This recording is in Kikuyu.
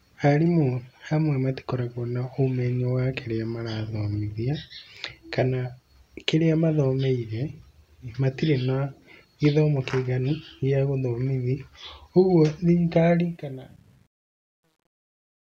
Arimu amwe matikoragwo na ũmenyo wa kĩrĩa marathomithia, kana kĩrĩa mathomeire matirĩ na gĩthomo kĩiganu gia gũthomithjia. Ũguo thirikari kana arimũ acio